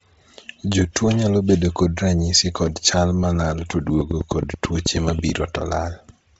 jotuo nyalo bedo kod ranyisi kod chal malal to duogo kod tuoche mabiro to lal